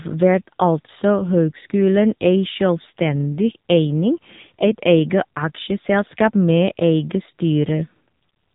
vert altså høgskulen ei sjølvstendig eining, eit eige aksjeselskap med eige styre.